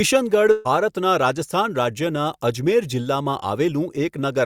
કિશનગઢ ભારતના રાજસ્થાન રાજ્યના અજમેર જિલ્લામાં આવેલું એક નગર